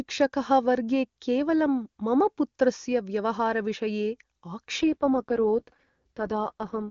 वर्गे केवलं मम पुत्रस्य व्यवहारविषये आक्षेपम् अकरोत् तदा अहम्